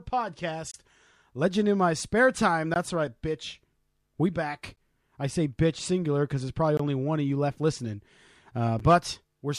podcast, Legend in My Spare Time. That's right, bitch. We back. I say bitch singular because there's probably only one of you left listening. Uh, but we're